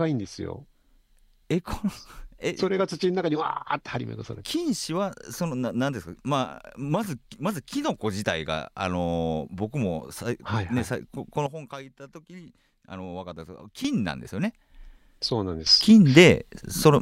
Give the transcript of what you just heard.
いんですよ。え、この、え、それが土の中にわーって張り巡らされて。菌糸は、その、な、なんですか、まあ、まず、まずキノコ自体が、あのー僕もさい、はいはいね、さいここの本書いた時に、あのー分かったんですけど、菌なんですよね。そうなんです。菌で、その、